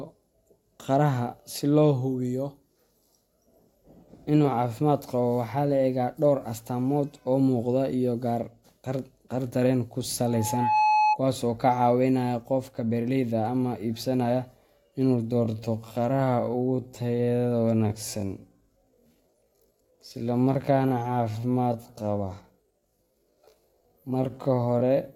qaraha si loo hubiyo inuu caafimaad qabo, waxaa la eegaa dhowr astaamood oo muuqda iyo qaar dareen ku saleysan kuwaas oo ka caawinaya qofka beeraleyda ah ama iibsadaha in uu doorto qaraha ugu tayada wanaagsan, isla markaana caafimaad qaba. Marka hore,